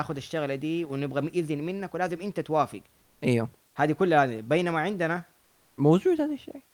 الشغله دي ونبغى اذن منك ولازم انت توافق ايوه هذه كلها بينما عندنا موجود هذا الشيء